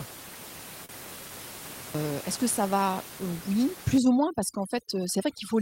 est-ce que ça va euh, Oui, plus ou moins, parce qu'en fait, c'est vrai qu'il faut le dire